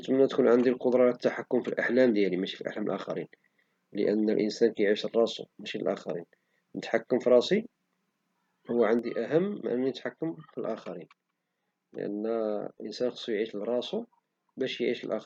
نفضل تكون عندي قدرة في الحكم في الأحلام ديالي وماشي الأحلام ديال الآخرين لأن الإنسان كيعيش لراسو ماشي الآخرين، نتحكم في راسي هو عندي أهم من أنني نتحكم في الآخرين، فالانسان خصو يعيش لراسو باش يعيش مع